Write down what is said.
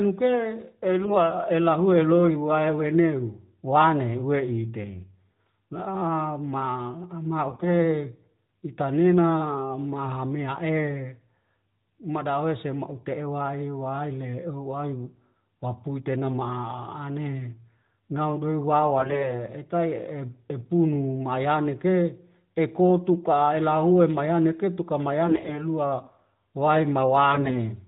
ke elua elahue loi wae waneu wa; ane we'ite na'a ma amahu ke itanena mahamea'e madawese ma'ute'wai wahai le eho wahailu waipute ne ma'aane nauhdewe wawa le etai e epunu mayane ke ekotuk ka elae hue mayane katuka a mayane eh lua wae mawane